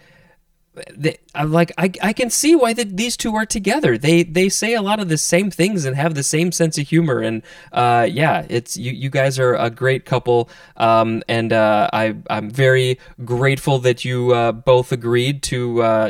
I'm like I, I can see why the, these two are together. They they say a lot of the same things and have the same sense of humor. And uh, yeah, it's you you guys are a great couple. Um, and uh, I I'm very grateful that you uh, both agreed to uh,